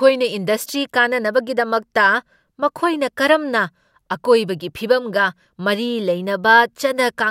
industry ꯀꯥꯟꯅꯅꯕꯒꯤꯗꯃꯛꯇ ꯃꯈꯣꯏꯅ ꯀꯔꯝꯅ ꯑꯀꯣꯏꯕꯒꯤ ꯐꯤꯚꯝꯒ ꯃꯔꯤ ꯂꯩꯅꯕ ꯆꯠꯅ